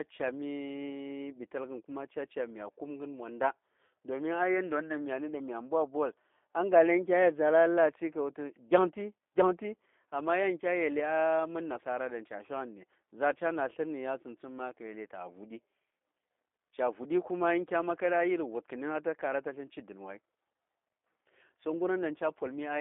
ca:mi ɓitalghən kuma ca ca: mya ku:b gən monda. Domin a yandayoɗaŋ myani ɗaŋmya mbwa ball, yan ngallai kya yel za:r ya la:tsəghəi ka wul tu gyaŋti-gyaŋti, amma yan kya yelli a mən nasara ɗaŋ ca: fighəni, za:r ca na̱ tə:ni ya:səŋ tsən makayel ta: vuɗi. Ca vuɗi kuma kya makarai a iri vudkeni gin kuma ta kara ta slən ci dən wai. So gərwon ɗaŋ ca: polmi a